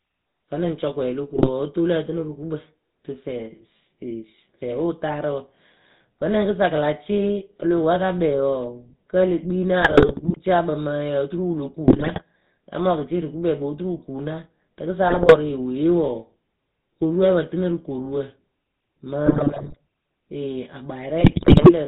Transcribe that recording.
vǝ́nɨŋ cɔkɔɛ lo kuu wɔɔ, o toolu ǝ tɨnɨ rɨ gukpǝ. Rɨ fɛɛ fɛɛwe wɨ taarɨ wǝ. Vǝ́nɨŋ kɨsa kɨ la cɩɩ o loh ko aka kpɛɛ wɔɔ kǝ́ e le kpii naa rɨ gucaakpǝ mɨ ǝyǝǝ oturu wɨ lo kuuna. Amaa wɨ ke ce wɨ ri gukpɛɛkpoo oturu wu kuuna. Rɨkɨsa áa pɔrʊ eweye wɔɔ o ru ǝ pǝ tɨnɨ rɨ koruwǝ. Mɨɨɨŋ Ee akpayɨrɛ yɨ tɛɛ lǝ̈